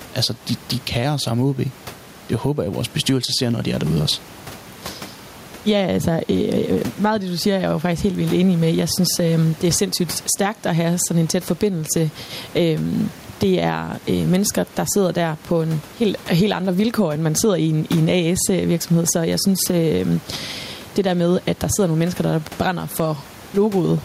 Altså, de, de kærer sig om OB. Det håber jeg, at vores bestyrelse ser, når de er derude også. Ja, altså øh, øh, meget af det, du siger, er jeg jo faktisk helt vildt enig med. Jeg synes, øh, det er sindssygt stærkt at have sådan en tæt forbindelse. Øh, det er øh, mennesker, der sidder der på en helt, helt andre vilkår, end man sidder i en, i en AS-virksomhed. Så jeg synes, øh, det der med, at der sidder nogle mennesker, der brænder for logoet